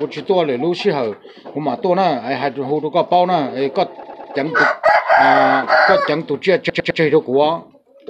cũng chỉ to để lúc xí hở cũng mà to na ai hai hồ đồ có bao na ai có chẳng tụ à có chẳng tụ chia chơi đồ quá,